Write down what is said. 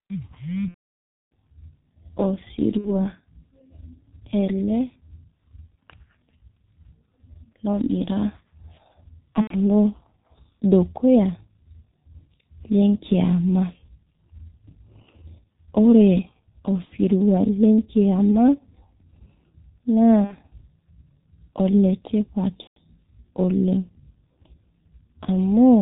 Osirua ele ogira alo dukuya lenkiama. Ore osirua lenkiama naa letipat oleng amuu